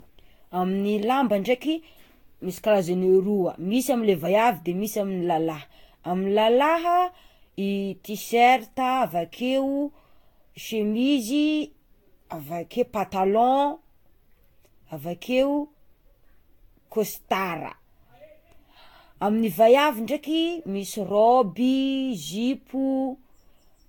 Amin'ny lamba ndraiky misy karazany aroa misy amle vaiavy de misy amy lalah amy lalah i tiserta avakeo chemizy, avakeo patalon, avakeo costara, amin'ny vaiavy ndraiky, misy rôby zipo,